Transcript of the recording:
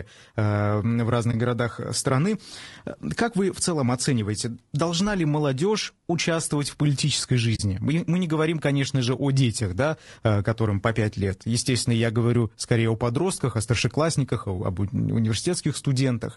э, в разных городах страны. Как вы в целом оцениваете, должна ли молодежь участвовать в политической жизни? Мы, не говорим, конечно же, о детях, да, э, которым по 5 лет. Естественно, я говорю скорее о подростках, о старшеклассниках, о, об университетских студентах